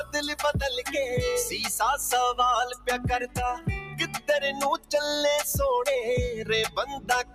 ਬਦਲ ਬਦਲ ਕੇ ਸੀਸਾ ਸਵਾਲ ਪਿਆ ਕਰਦਾ ਕਿੱਧਰ ਨੂੰ ਚੱਲੇ ਸੋਹਣੇ ਰੇ ਬੰਦਾ